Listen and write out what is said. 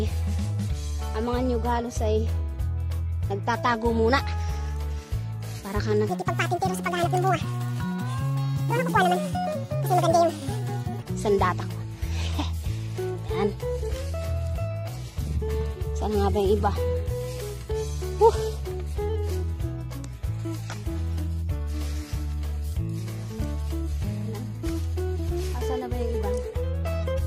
ang mga nyug halos ay nagtatago muna. Para kang nakikipagpatintero sa paghahanap ng bunga. Pero nakukuha naman. Kasi maganda yung sandata ko. Yan. Saan nga ba yung iba? Whew!